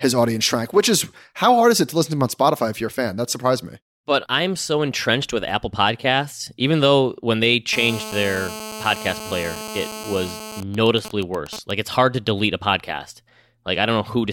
his audience shrank, which is how hard is it to listen to him on Spotify if you're a fan? That surprised me. But I'm so entrenched with Apple Podcasts, even though when they changed their podcast player, it was noticeably worse. Like it's hard to delete a podcast. Like I don't know who